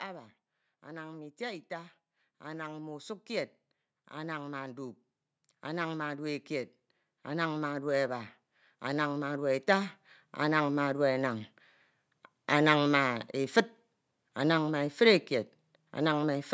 Itiaba, anan ma Itiaita. anan ma usukkied, anan ma dup, anan ma dupekied, anan ma dupeba, anan ma dupeta, anan ma dupenam, anan ma efud, ananema efudekied, anan ma